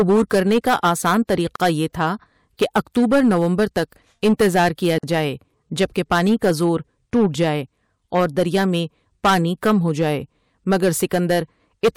عبور کرنے کا آسان طریقہ یہ تھا کہ اکتوبر نومبر تک انتظار کیا جائے جب کہ پانی کا زور ٹوٹ جائے اور دریا میں پانی کم ہوجائے مگر سکندر